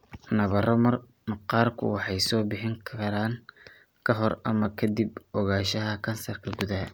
Nabaro maqaarku waxay soo bixi karaan ka hor ama ka dib ogaanshaha kansarka gudaha.